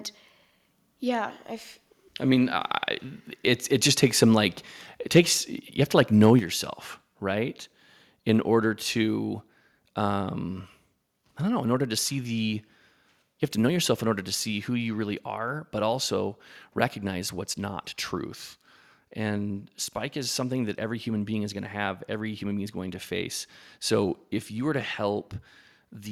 yeah, i I mean, I, it it just takes some like it takes you have to like know yourself, right? In order to, um, I don't know, in order to see the you have to know yourself in order to see who you really are, but also recognize what's not truth. And spike is something that every human being is going to have, every human being is going to face. So if you were to help